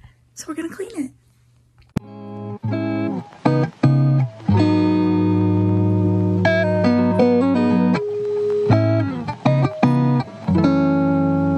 So we're gonna clean it.